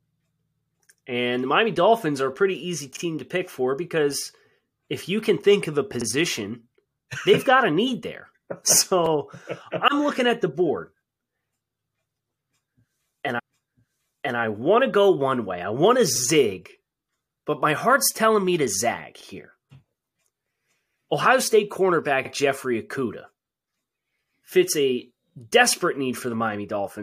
And the Miami Dolphins are a pretty easy team to pick for because if you can think of a position, they've got a need there. So I'm looking at the board and I want to go one way. I want to zig, but my heart's telling me to zag here. Ohio State cornerback Jeffrey Okudah fits a desperate need for the Miami Dolphins.